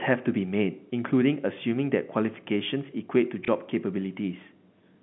have to be made including assuming that qualifications equate to job capabilities